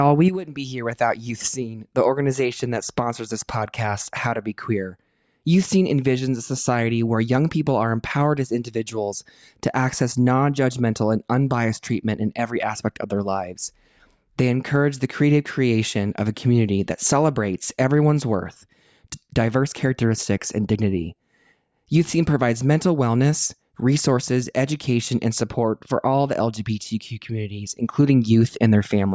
Y'all, we wouldn't be here without Youth Seen, the organization that sponsors this podcast, How to Be Queer. Youth Seen envisions a society where young people are empowered as individuals to access non judgmental and unbiased treatment in every aspect of their lives. They encourage the creative creation of a community that celebrates everyone's worth, diverse characteristics, and dignity. Youth Seen provides mental wellness, resources, education, and support for all the LGBTQ communities, including youth and their families.